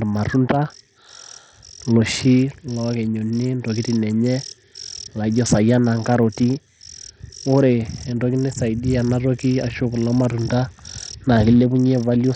ormatunda, loshi lokinyuni intokiting' enye, laijo sai ena nkaroti. Ore entoki naisaidia enatoki ashu kulo matunda, na kilepunye value